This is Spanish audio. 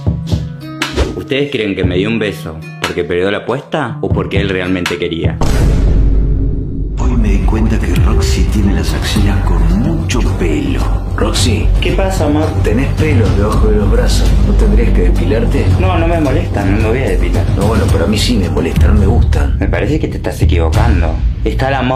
¿Ustedes creen que me dio un beso porque perdió la apuesta o porque él realmente quería? cuenta que Roxy tiene las axilas con mucho pelo. Roxy, ¿qué pasa, amor? Tenés pelos debajo de los brazos. ¿No tendrías que depilarte? No, no me molesta, no me voy a depilar. No, bueno, pero a mí sí me molestan, me gustan. Me parece que te estás equivocando. Está la